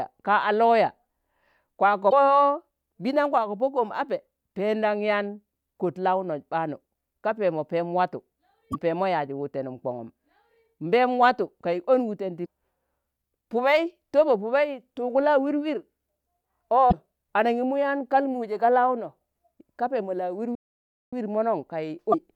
ka a lawya. kwako poo mbindam kwako po kom ape pendan yaan kot launon ɓaanu, ka peemo peem watu peemo yazi wutenum kongum, mpem watu ka yi on wuten ti pubei, tobo, pubei tugu lạ wir wir ọo anangimu yạan kal muje ga launo ka peemo la wirwir monon kai oni